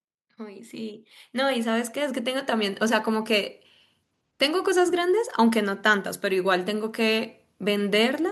Ay, sí. No, y sabes qué, es que tengo también, o sea, como que Tengo cosas grandes, aunque no tantas, pero igual tengo que venderlas